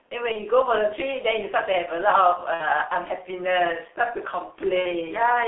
and when you go for the trip then you start to have a lot of uh unhappiness start to complain